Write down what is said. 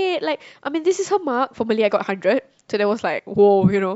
like I mean this is her mark for Malay I got hundred so that was like !woah! you know